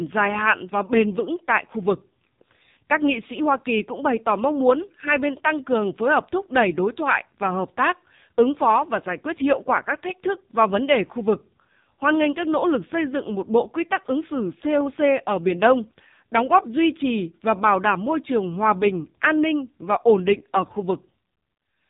dài hạn và bền vững tại khu vực. Các nghị sĩ Hoa Kỳ cũng bày tỏ mong muốn hai bên tăng cường phối hợp thúc đẩy đối thoại và hợp tác, ứng phó và giải quyết hiệu quả các thách thức và vấn đề khu vực hoan nghênh các nỗ lực xây dựng một bộ quy tắc ứng xử COC ở Biển Đông, đóng góp duy trì và bảo đảm môi trường hòa bình, an ninh và ổn định ở khu vực.